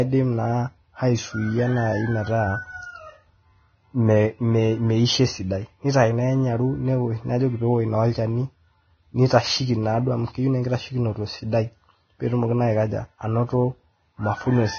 naidim naa aisuuya nai metaa meisho sidai, neitai naa inyaru, najoki peosh naa ilchani, neitasheki naa duo amu keyeu naa inkitashekinito peetumoki naa aikoja, anoto mafuno